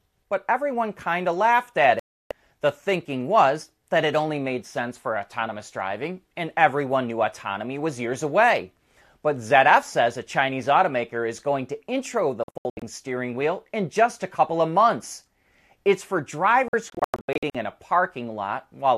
but everyone kinda laughed at The thinking was that it only made sense for autonomous driving, and everyone knew autonomy was years away. But ZF says a Chinese automaker is going to intro the folding steering wheel in just a couple of months. It's for drivers who are waiting in a parking lot while